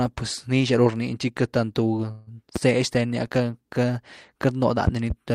ah puz nixhaz ru rnin tchi tanto zëe’h xhenni queity-queity-queity nú dandiny tchi